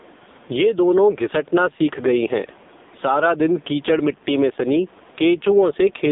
ये दोनों घिसटना सीख गई हैं, सारा दिन कीचड़ मिट्टी में, सनी केंचुओं से, खेलती